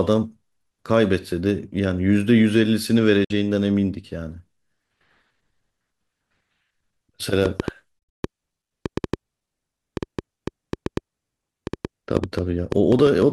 adam kaybetse de yani %150'sini vereceğinden emindik yani. Mesela tabii tabii ya. O, o da o